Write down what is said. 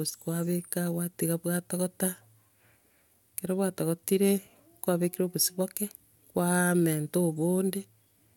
obosie, kwabeka, kwatiga bwatogota, ekero bwatogotire kwabekire obosie boke, kwamenta obonde